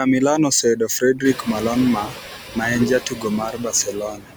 Milan oseyudo fredric Malohma ma en jatugo mar Barcelona